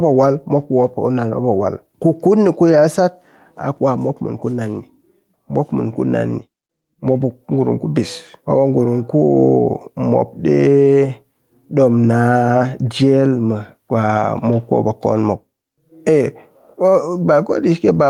a koon mop a wal mop kwa kunan ni mop a wal. Ku kun ni ka ku yina sat mop mun kwa kunan ni, mop mun ku nan mop a ngurum ku bis mop a ngurum ku mop ɗi ɗom na jel mu mop ku mop a koon muw, ai ba kodashike ba